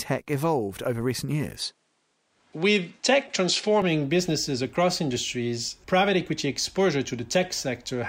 tech evolved over recent years? With tech transforming businesses across industries, private equity exposure to the tech sector